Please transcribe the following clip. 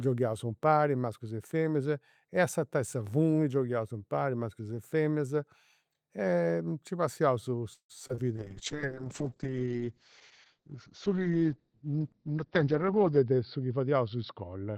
gioghiaus impari, mascus e feminas, e a sartai sa funi gioghiaus impari mascus e feminas. Nci passaiaus sa vida aici e funt, su chi non tengiu arregodu est de su chi fadiaus in iscola,